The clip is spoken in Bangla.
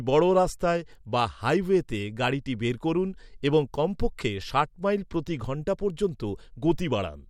বড় রাস্তায় বা হাইওয়েতে গাড়িটি বের করুন এবং কমপক্ষে ষাট মাইল প্রতি ঘণ্টা পর্যন্ত গতি বাড়ান।